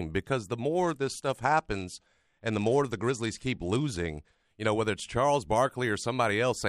because the more this stuff happens, and the more the Grizzlies keep losing, you know whether it's Charles Barkley or somebody else